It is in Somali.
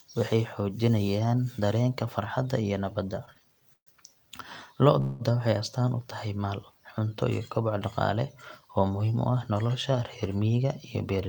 waxay xoojinayaan dareenka farxadda iyo nabadda. Lo’da waxay astaan u tahay maal, cunto iyo koboc dhaqaale oo muhiim u ah nolosha reer miyiga iyo